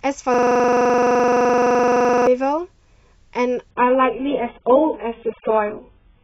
as for primeval and are likely as old as the soil